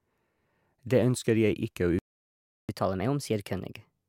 - Det ønsker jeg ikke å uttale meg om, sier Kønig.